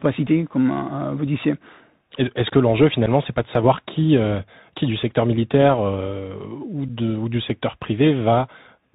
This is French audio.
l'opacité, comme vous disiez. Est-ce que l'enjeu finalement, c'est pas de savoir qui, euh, qui du secteur militaire euh, ou, de, ou, du secteur privé va